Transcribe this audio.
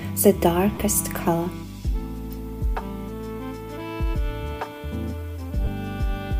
the darkest color.